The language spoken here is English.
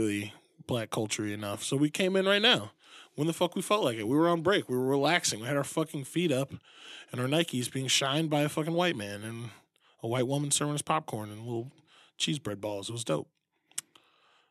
black culture enough. So we came in right now. When the fuck we felt like it. We were on break. We were relaxing. We had our fucking feet up and our Nikes being shined by a fucking white man and a white woman serving us popcorn and little cheese bread balls. It was dope.